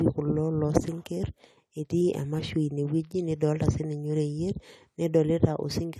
kulo loo sinkir etii emasho ine wueji nidolta sii ninye oreyiet,